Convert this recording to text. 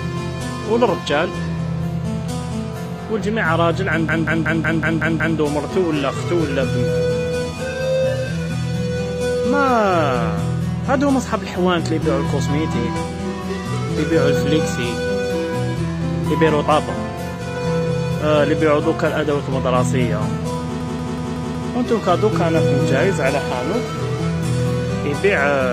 وللرجال والجميع راجل عنده مرته ولا اخته ولا بنته ما هادو هما اصحاب الحوانت اللي يبيعوا الكوسميتيك آه، اللي يبيعوا الفليكسي اللي يبيعوا طابا اللي يبيعوا دوكا الادوات المدرسيه وانتو كادوكا انا كنت جايز على حانوت يبيع